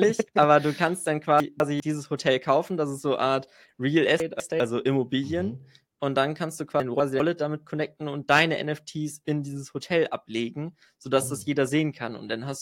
aber du kannst dann quasi dieses Hotel kaufen, das ist so eine Art Real Estate, also Immobilien. Mhm. Und dann kannst du quasi dein Wallet damit connecten und deine NFTs in dieses Hotel ablegen, sodass mhm. das jeder sehen kann. Und dann hast